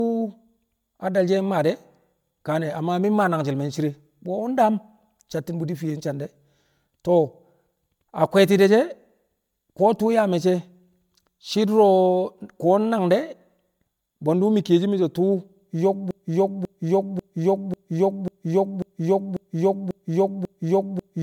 tu̱u̱ adal she̱ mmaade̱ kane amma mi̱ maa nangji̱l me̱ ncire bwu̱ƴo̱ ndaam sabu̱ti̱ fiye sande̱, to̱o a kwe̱e̱ti̱ de̱ she̱ ko̱ tu̱u̱ yaa me̱cce̱ shi̱ du̱ro̱ ko̱ nnang de̱ bwe̱ndu̱ mi̱ kiyeshi̱ mi̱ so̱ tu̱u̱ nyo̱k